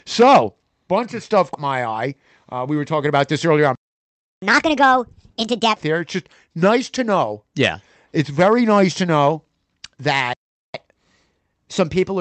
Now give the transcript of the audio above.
So, bunch of stuff my eye. Uh, we were talking about this earlier. I'm not going to go into depth here. It's just nice to know. Yeah. It's very nice to know that some people are